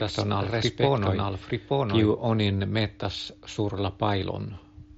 respekton al friponoj, kiuj onin metas sur la pajlon.